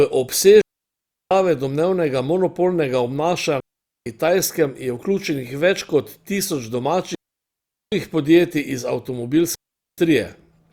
obsežne preiskave domnevnega monopolnega obnašanja Kitajskem je vključenih več kot tisoč domačih tujih podjetij iz avtomobilske industrije.